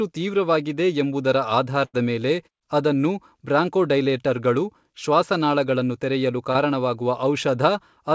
ತೀವ್ರವಾಗಿದೆ ಎಂಬುದರ ಆಧಾರದ ಮೇಲೆ, ಅದನ್ನು ಬ್ರಾಂಕೋಡೈಲೇಟರ್ಗಳು, ಶ್ವಾಸನಾಳಗಳನ್ನು ತೆರೆಯಲು ಕಾರಣವಾಗುವ ಔಷಧ